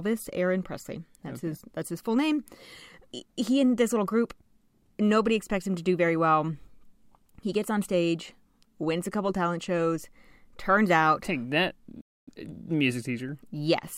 Elvis Aaron Presley. That's okay. his. That's his full name. He and this little group. Nobody expects him to do very well. He gets on stage, wins a couple talent shows. Turns out, take that, uh, music teacher. Yes,